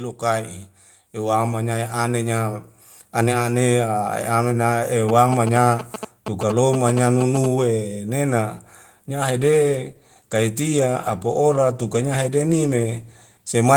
lokae'i yoma ama nya ya hanenya ane anea aya aminnae'e wang manya tukaloma nya nunuwe nena nyahede kaitia apaora tukanya hedeni me semai